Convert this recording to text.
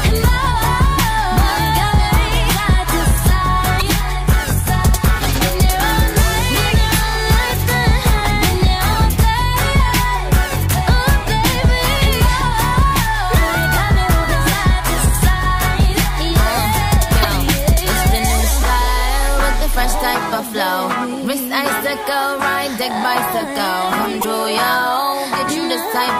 fresh type of flow. Wrist icicle, ride deck bicycle. Come true, yo. Get you this type